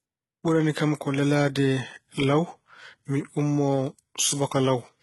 Ɓurani kam ko lelaade law mi ummoo subaka law.